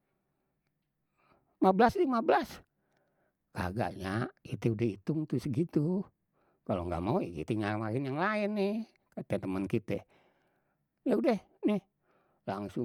ma belas, lima belas harganya kite udeh itung tu segitu kalau nggak mau ye kite nawarin yang laen nih kate temen kite, ya udeh nih langsung